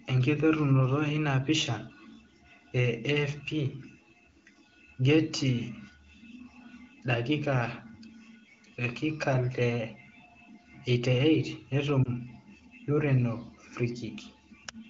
enkiterunoto ina pisha, AFP/Getty Dakikale 88,netum Ureno frikiki.